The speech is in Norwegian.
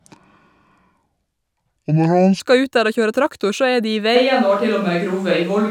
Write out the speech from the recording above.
Og når han skal ut der og kjøre traktor, så er de i veien og har til og med grove ei vollgrav rundt heile.